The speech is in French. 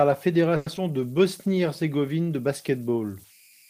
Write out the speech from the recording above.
la Fédération de Bosnie-Herzégovine de basket-ball.